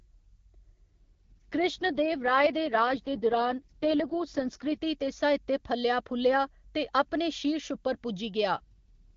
कृष्णदेवराय दे राज दे दुरान, तेलुगु संस्कृति ते साहित्य फल्लेआ फुल्लेआ ते अपने शीर्श उप्पर पुज्जी गेआ।